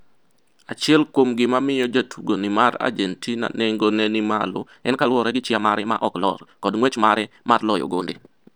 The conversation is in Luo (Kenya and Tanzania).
Achiel kuom gima miyo jatugo ni mar Argentina nengo ne ni malo en kaluore gi chia mare ma ok lor, kod ng'wech mare mar loyo gonde.